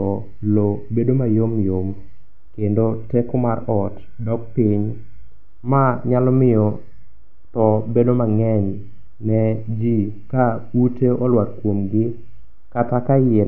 lowo bedo mayom yom kendo teko mar ot dok piny. Mae nyalo miyo tho bedo mang'eny, ne ji ka ute olwar kuom gi. Kata ka yiende,